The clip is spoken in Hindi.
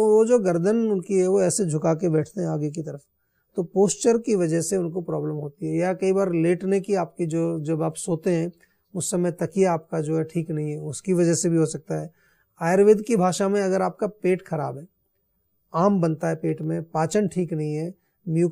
वो जो गर्दन उनकी है वो ऐसे झुका के बैठते हैं आगे की तरफ तो पोस्चर की वजह से उनको प्रॉब्लम होती है या कई बार लेटने की आपकी जो जब आप सोते हैं उस समय तकिया आपका जो है ठीक नहीं है उसकी वजह से भी हो सकता है आयुर्वेद की भाषा में अगर आपका पेट खराब है आम बनता है पेट में पाचन ठीक नहीं है म्यूकस